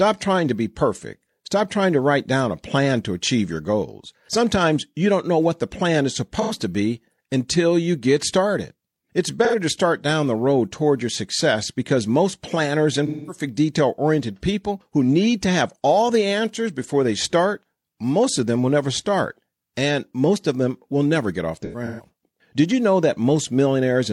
Stop trying to be perfect. Stop trying to write down a plan to achieve your goals. Sometimes you don't know what the plan is supposed to be until you get started. It's better to start down the road toward your success because most planners and perfect detail oriented people who need to have all the answers before they start, most of them will never start, and most of them will never get off the ground. Did you know that most millionaires